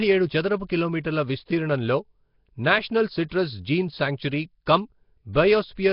ఏడు చదరపు కిలోమీటర్ల విస్తీర్ణంలో national citrus gene sanctuary cum biosphere